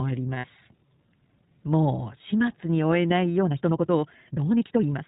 ありますもう始末に負えないような人のことを動 n と言いま